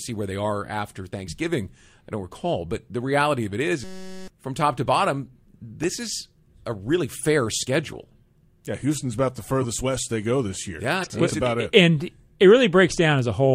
see where they are after Thanksgiving. I don't recall. But the reality of it is, from top to bottom, this is a really fair schedule. Yeah, Houston's about the furthest west they go this year. Yeah, it's, That's about it. And it really breaks down as a whole.